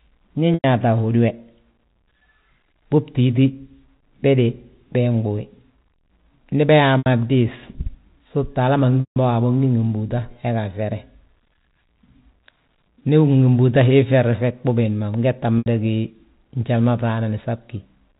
Ndi nyaata a hódi we, ɓuu gtíiti be de be inɓuyi, ndi beyaa mo bdiis, suta hala ma ngim bo waabo, ngí ngi mbúuta, he ga fyere. Ndu ugí ngi mbúuta hii fyere, we ɓuu biidin ma ngetta mada gí njali ma braa nan san bgí.